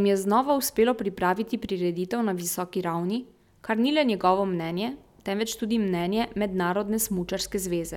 je znova uspelo pripraviti prireditev na visoki ravni, kar ni le njegovo mnenje, temveč tudi mnenje Mednarodne smučarske zveze.